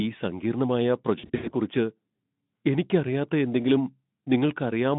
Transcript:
ഈ സങ്കീർണ്ണമായ പ്രൊജക്റ്റിനെക്കുറിച്ച് എനിക്കറിയാത്ത എന്തെങ്കിലും നിങ്ങൾക്കറിയാമോ